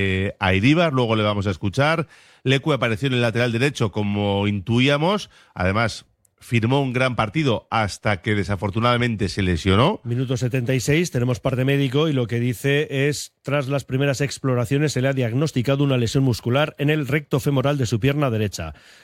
a Iribar, luego le vamos a escuchar. Lecu apareció en el lateral derecho, como intuíamos, además firmó un gran partido hasta que desafortunadamente se lesionó. Minuto 76, tenemos parte médico y lo que dice es, tras las primeras exploraciones se le ha diagnosticado una lesión muscular en el recto femoral de su pierna derecha.